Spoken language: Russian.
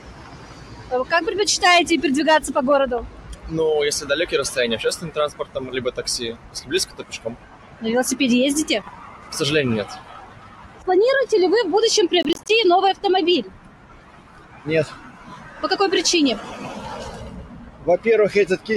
Э, как предпочитаете передвигаться по городу? Ну, если далекие расстояния, общественным транспортом, либо такси. Если близко, то пешком. На велосипеде ездите? К сожалению, нет. Планируете ли вы в будущем приобрести новый автомобиль? Нет. По какой причине? Во-первых, этот